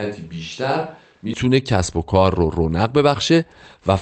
بیشتر میتونه کسب و کار رو رونق ببخشه و